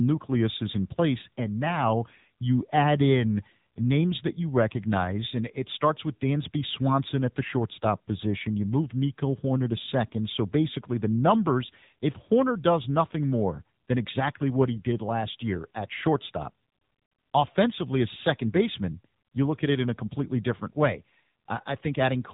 nucleus is in place, and now you add in names that you recognize, and it starts with Dansby Swanson at the shortstop position. You move Nico Hoerner to second. So basically, the numbers, if Horner does nothing more than exactly what he did last year at shortstop, offensively as a second baseman, you look at it in a completely different way. I think adding